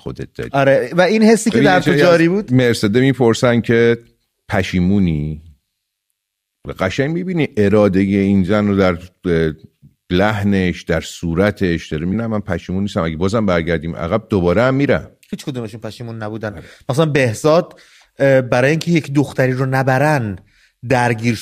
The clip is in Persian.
خودت داری آره و این حسی که در تو جاری بود مرسده میپرسن که پشیمونی قشنگ میبینی اراده این زن رو در لحنش در صورتش داره میگه نه من پشیمون نیستم اگه بازم برگردیم عقب دوباره هم میرم هیچ کدومشون پشیمون نبودن آره. مثلا بهزاد برای اینکه یک دختری رو نبرن درگیر